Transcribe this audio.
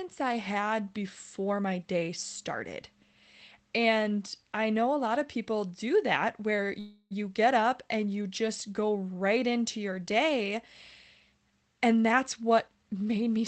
i had before my day started and I know a lot of people do that where you get up and you just go right into your day. And that's what made me